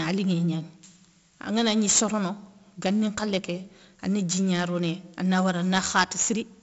a linŋé gnani. Anganagni sorono; gani nkhalé ké ani dji gna ro néy ana wara ana khate siri